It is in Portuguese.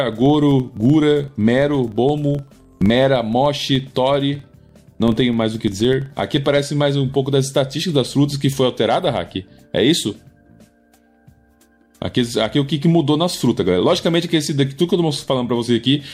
Goro, Gura, Mero, Bomo, Mera, Moshi, Tori. Não tenho mais o que dizer. Aqui parece mais um pouco das estatísticas das frutas que foi alterada, Hack. É isso? Aqui, aqui é o que, que mudou nas frutas, galera. Logicamente que esse daqui, tudo que eu tô falando pra você aqui,